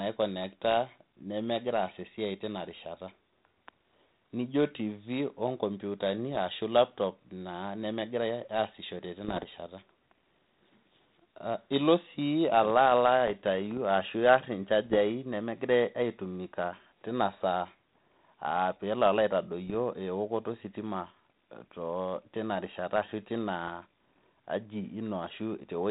nemegira aas esiai tinakataa nijo tifi, nkomputa olaptop nemegira aasishore tenarishata ilo si alo aitau inchajai nemegira aitumia pelo aitadoyio eokoto ositima tinarishata ashu tinaaji ino qshu tewoi